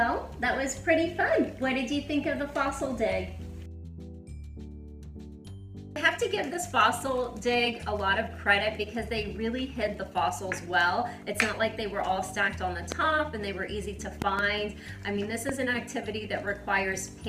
Well, that was pretty fun. What did you think of the fossil dig? have to give this fossil dig a lot of credit because they really hid the fossils well. It's not like they were all stacked on the top and they were easy to find. I mean, this is an activity that requires